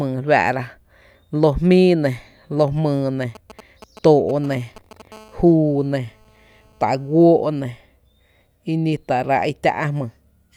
jmýý re fáá’ra: loo jmíí nɇ, loo jmyy nɇ, juu nɇ, xá’ nɇ, too’ nɇ, guóó’ nɇ ini tá’ ráá’ i tá’ ä’ jmyy.